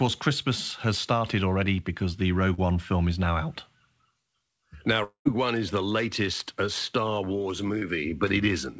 course, Christmas has started already because the Rogue One film is now out. Now, One is the latest uh, Star Wars movie, but it isn't.